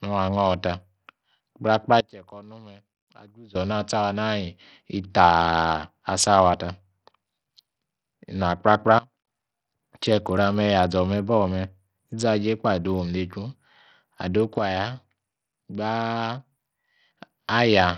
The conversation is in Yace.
nor nu angor ta. Kpra kpra ke kor nu me', aju zor ha achawa hai taa, asawa tao tha kprakpra. Ke ko ruame ya zor na me bi ome"! izaje kpa adungiom nechu. Adoku aya ghaa. Aya